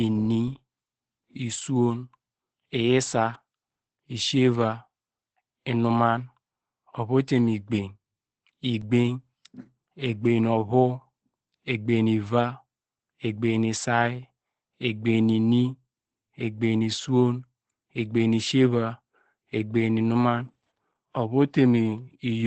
ini suwon yisa siyeya inuman ovu ote mu egbany egbany egbany nu ovui egbany egbany nu ovui egbany ivei egbany nu say egbany nu mi egbany nu suivoi egbany siyeva egbany inuman ovu ote mu iyow